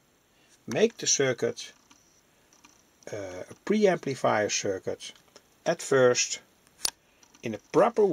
Make the circuit uh, a preamplifier circuit at first in a proper